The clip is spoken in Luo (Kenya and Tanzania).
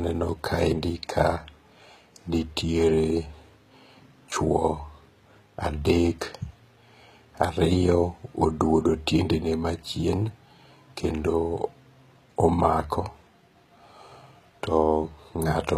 Aneno kaendi ka nitiere chuo adek. Ariyo oduodo tiendene machien, kendo omako. To ng’ato